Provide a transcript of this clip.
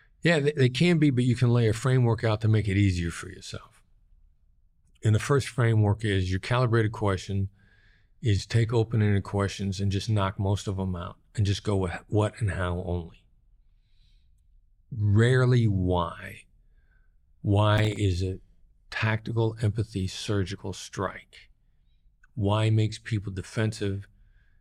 yeah they, they, can be but you can lay a framework out to make it easier for yourself and the first framework is your calibrated question is take open-ended questions and just knock most of them out and just go with what and how only. Rarely why. Why is it tactical empathy surgical strike? Why makes people defensive